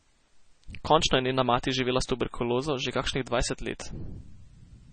Končno je njena mati živela s tuberkulozo že kakšnih dvajset let.